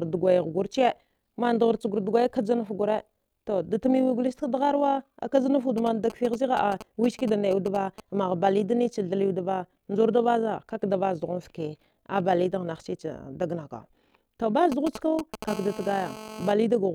dugwaya gure ca mandari chukujura, kajinife, da tima wi dughwaru, a kajinife wude mna daga fighe wi ski da mana wude ba, maha a balwide ca mani wude ba, zuju da baza, kata da baza dughu infka balwide nahanice at da digana baza dughaca ka ka dighwede